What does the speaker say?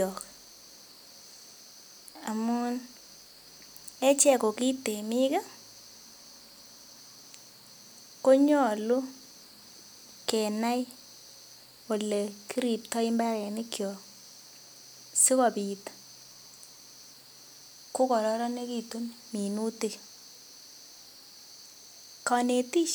amun achek ko kiit temik konyolu kenai ole kiriptoi mbarenik cho sikobit kokoronekitu minutik konetishet